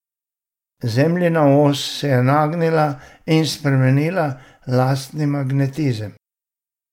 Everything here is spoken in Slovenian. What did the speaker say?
Zemljina os se je nagnila in spremenila lastni magnetizem.